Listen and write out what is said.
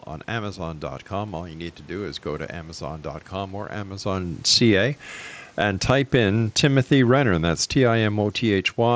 on Amazon.com. All you need to do is go to Amazon.com or Amazon ca and type in Timothy Renner, and that's T I M O T H